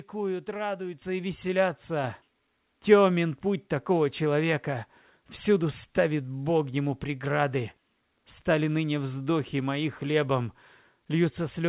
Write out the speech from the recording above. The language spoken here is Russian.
ликуют, радуются и веселятся. Темен путь такого человека — Всюду ставит Бог ему преграды. Стали ныне вздохи мои хлебом, льются слезы